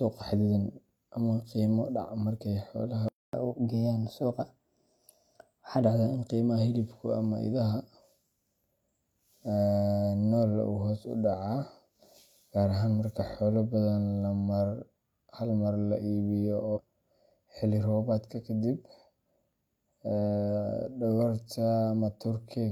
suuq xadidan ama qiimo dhac markay xoolaha u geeyaan suuqa. Waxaa dhacda in qiimaha hilibka ama idaha nool uu hoos u dhaco, gaar ahaan marka xoolo badan hal mar la iibinayo xilli roobaadka kadib. Dhogorta ama turkiga